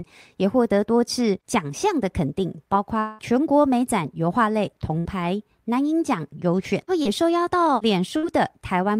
也获得多次奖项的肯定，包括全国美展油画类铜牌、南影奖优选，也受邀到脸书的台湾